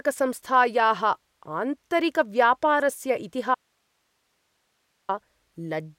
उत्पादकसंस्थायाः आन्तरिकव्यापारस्य इतिहासः